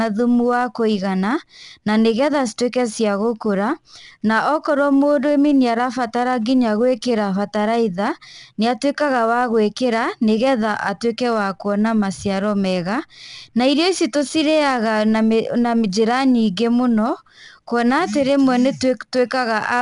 thumu wa kũigana, na nĩgetha cituĩke cia gũkũra na okorwo mũrĩmi nĩ arabatara nginya gwĩkĩra bataraitha nĩ atuĩkaga wa gũĩkĩra nĩ getha atuĩke wa kuona maciaro mega. Na irio ici tũcirĩaga na njĩra nyingĩ mũno kuona atĩ rĩmwe nĩ tũtuĩkaga